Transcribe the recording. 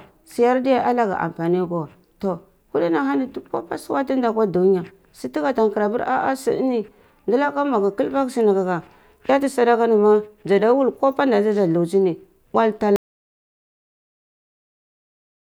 sur adiye enage anfani weh toh kuli ni ahani ti kwapa suwati ndeh akwa duniya su ti geta kara pir ah ah su ini sur laka maga kalba suni kaga eti su ahani kaga eti sadakar neh dzada wul kwa nda ta zi tara hitsi ni inbwal ta